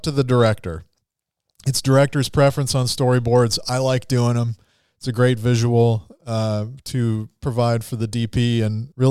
to the director. It's director's preference on storyboards. I like doing them. It's a great visual uh, to provide for the DP and really